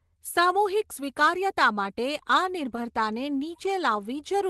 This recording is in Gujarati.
સામૂહિક સ્વીકાર્યતા માટે આ નિર્ભરતાને નીચે લાવવી